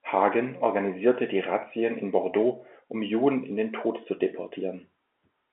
Hagen organisierte die Razzien in Bordeaux, um Juden in den Tod zu deportieren.